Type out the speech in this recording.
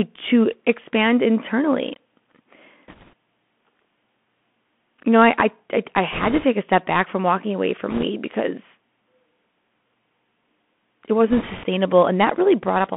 to expand internally. You know, I I I, I had to take a step back from walking away from weed because it wasn't sustainable and that really brought up a